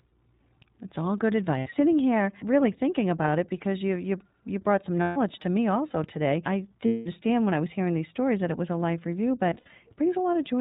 It's all good advice. Sitting here, really thinking about it, because you you you brought some knowledge to me also today. I didn't understand when I was hearing these stories that it was a life review, but it brings a lot of joy